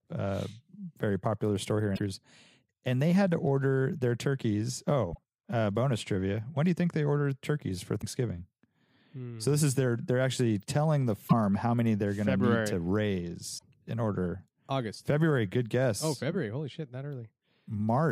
uh, very popular store here Cruz, and they had to order their turkeys. Oh, uh, bonus trivia: When do you think they ordered turkeys for Thanksgiving? So hmm. this is their they're actually telling the farm how many they're going to need to raise in order. August, February, good guess. Oh, February! Holy shit, that early. March.